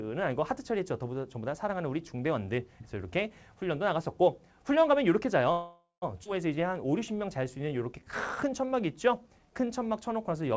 아니고 하트 처리했죠. 전부 다 사랑하는 우리 중대원들. 그래서 이렇게 훈련도 나갔었고 훈련 가면 이렇게 자요. 해서 이제 한 5, 60명 잘 수 있는 이렇게 큰 천막 있죠? 큰 천막 쳐놓고 나서